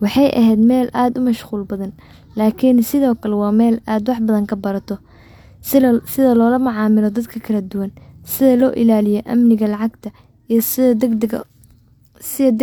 waxey ehet mel aad uu mashqul badan lakiin sido kale waa mel aad wax badan kaa barato sidaa lola macamiilo dadka kala duwaan sida loo ilaliiyo amniga lacagta iyo sidaa dagdaga sida